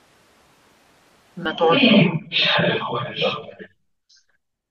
ما تقعد